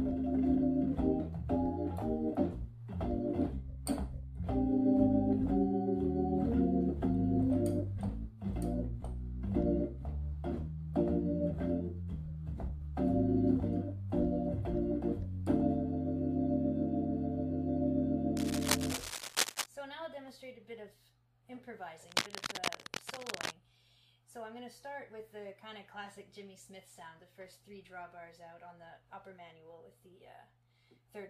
demonstrate a bit of improvising, a bit of uh, soloing. So I'm going to start with the kind of classic Jimmy Smith sound, the first three drawbars out on the upper manual with the uh, third